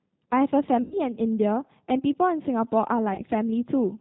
I have a family in India and people in Singapore are like family too